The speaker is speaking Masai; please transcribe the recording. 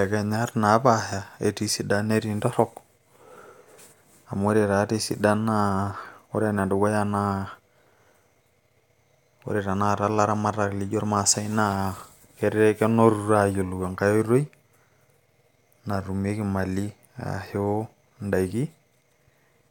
inkebelekenyat naapasha etii isidan netii intorrok amu ore taa tii isidan naa ore ene dukuya naa ore tenakata ilaramatak lijo irmaasay naa ketaa kenotito aayiolou enkay oitoi natumieki imali aashu indaiki